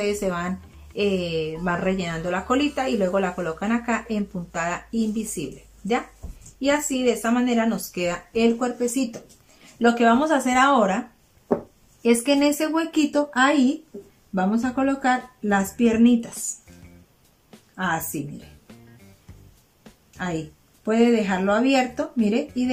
ustedes se eh, van, rellenando la colita y luego la colocan acá en puntada invisible, ¿ya? Y así de esta manera nos queda el cuerpecito. Lo que vamos a hacer ahora es que en ese huequito ahí vamos a colocar las piernitas. Así, mire. Ahí. Puede dejarlo abierto, mire, y